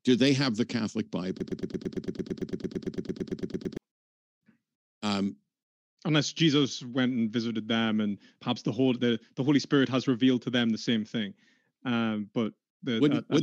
Do they have the Catholic Bible? Um, Unless Jesus went and visited them, and perhaps the, whole, the, the Holy Spirit has revealed to them the same thing. Um, but the, wouldn't, I, I wouldn't